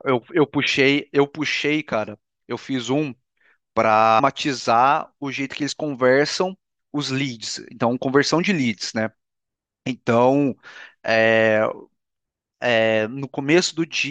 eu, eu puxei, eu puxei, cara. Eu fiz um para automatizar o jeito que eles conversam os leads. Então, conversão de leads, né? Então, é, é, no começo do dia,